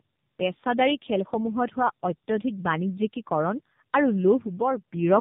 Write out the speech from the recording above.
পেচাদাৰী খেলসমূহত হোৱা অত্যধিক বাণিজ্যিকীকৰণ আৰু লোভ বৰ